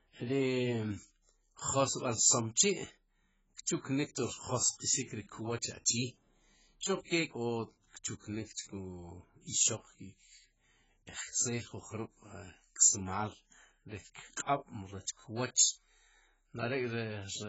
Ri josb'al sonchi' kchuknik chu rjosq'xik ri kwoch achii, xuq ke k'o kchuknik chku ixoq ki'ksjel ju jrub'ksmaal, rech kq'ab'mu rech kwoch, no'j are ri